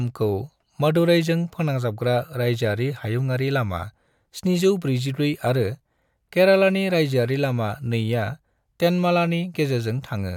कल्लामखौ मदुरैजों फोनांजाबग्रा रायजोयारि हायुंयारि लामा-744 आरो केरालानि रायजोयारि लामा-2 आ तेनमालानि गेजेरजों थाङो।